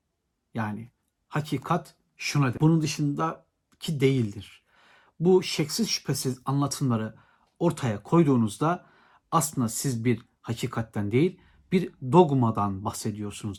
yani hakikat şuna Bunun dışında ki değildir. Bu şeksiz şüphesiz anlatımları ortaya koyduğunuzda aslında siz bir hakikatten değil bir dogmadan bahsediyorsunuz